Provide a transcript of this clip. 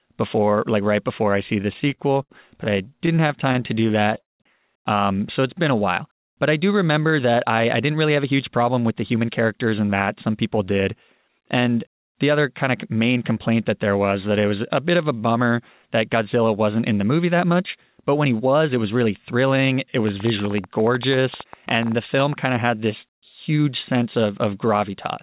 before, like right before I see the sequel, but I didn't have time to do that. Um, so it's been a while. But I do remember that I, I didn't really have a huge problem with the human characters and that. Some people did. And the other kind of main complaint that there was that it was a bit of a bummer that Godzilla wasn't in the movie that much, but when he was, it was really thrilling, it was visually gorgeous, and the film kind of had this huge sense of, of gravitas.